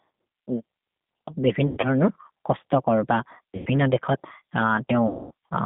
बेभिन धर्न कस्त कर् ब बेभिन देखत् तेओ